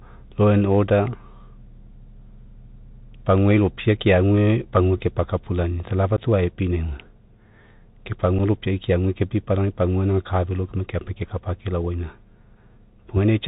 Law and order paguai lopia keague pagua kepakapulania talafatu aepinauga. Ke pagua lopiai keague kepipalagai pagua gaina gaka felo keoma keapae kekapa kelaoaina puo gainai